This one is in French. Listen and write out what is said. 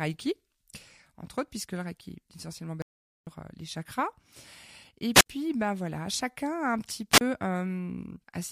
Reiki entre autres, puisque le Reiki est essentiellement basé sur euh, les chakras. Et puis, ben voilà, chacun a un petit peu euh, à ses